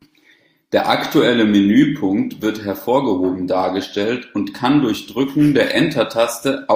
Der aktuelle Menüpunkt wird hervorgehoben dargestellt und kann durch Drücken der Enter-Taste